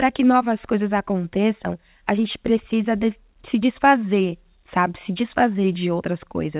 que novas coisas aconteçam, a gente precisa de, se desfazer, sabe? Se desfazer de outras coisas.